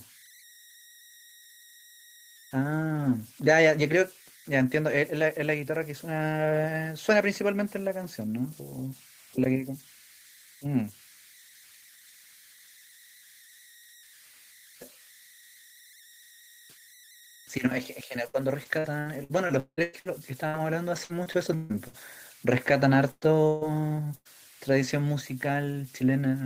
Ah, ya, ya, yo creo, ya entiendo, es es la, es la guitarra que suena, suena principalmente en la canción, ¿no? O- la que- Mm. Sí, no, es, ge- es genial cuando rescatan, el- bueno, los tres que, lo- que estábamos hablando hacen mucho eso también, po. Rescatan harto tradición musical chilena